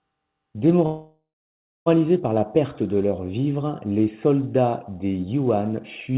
Démoralisés par la perte de leurs vivres, les soldats des Yuan fuirent